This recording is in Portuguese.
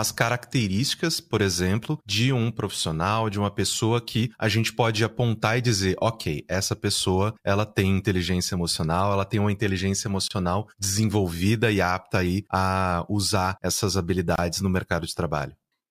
as características, por exemplo, de um profissional, de uma pessoa que a gente pode apontar e dizer, ok, essa pessoa ela tem inteligência emocional, ela tem uma inteligência emocional desenvolvida e apta aí a usar essas habilidades no mercado de trabalho.